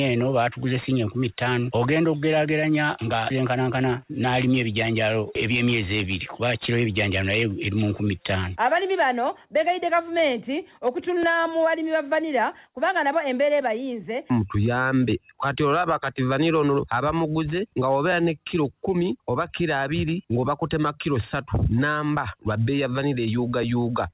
eno baatuguze sinya enkumi ttaano ogenda okugerageranya nga zenkanankana n'alimu ebijanjalo ebyemyezi ebiri kuba kiro ebijanjalo naye eri mu nkumi ttaano abalimi bano begayidde gavumenti okutunulamu balimi ba vanira kubanga nabo embeera ebayinze mutuyambe kati olaba kati vanira ono abamuguze nga obeera ne kiro kkumi oba kiro abiri ng'obakutema kiro ssatu namba lwa bbeeyi ya vanira eyugayuuga